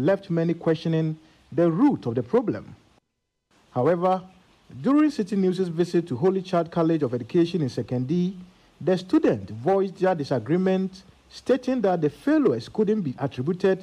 left many questioning the root of the problem. However, during Citi News' visit to Holy Child College of Education in Sekondi, the student voiced their disagreement, stating that the failures couldn't be attributed